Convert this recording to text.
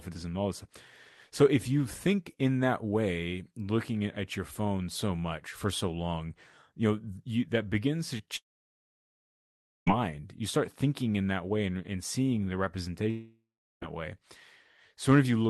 relativism and all this stuff. So if you think in that way, looking at your phone so much for so long, you know you, that begins to change mind you start thinking in that way and, and seeing the representation that way so when you